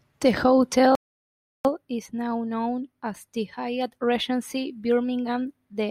The hotel is now known as The Hyatt Regency Birmingham-The